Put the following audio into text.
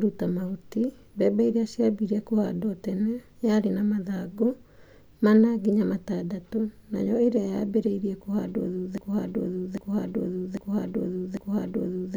kuruta mahuti. Mbembe ĩrĩa ciambire kũhandwo tene yarĩ na mathangũ mana nginya matadatũ. Nayo ĩrĩa yaambire kũhandwo thutha